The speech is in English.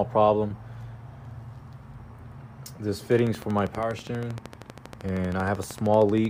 problem. This fittings for my power steering, and I have a small leak